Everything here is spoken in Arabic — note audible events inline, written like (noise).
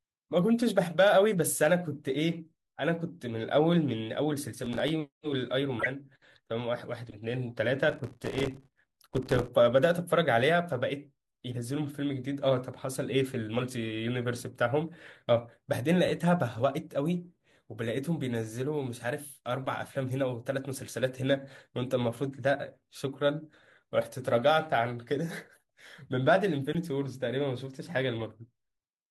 ما كنتش بحبها قوي بس انا كنت ايه انا كنت من الاول من اول سلسله من اي الايرون مان تمام واحد واحد واثنين ثلاثه كنت ايه كنت ف- بدات اتفرج عليها فبقيت ينزلوا فيلم جديد اه طب حصل ايه في المالتي يونيفرس بتاعهم اه بعدين لقيتها بهوقت قوي وبلاقيتهم بينزلوا مش عارف اربع افلام هنا وثلاث مسلسلات هنا وانت المفروض لا شكرا ورحت اتراجعت عن كده (laughs) من بعد الانفينيتي وورز تقريبا ما شفتش حاجه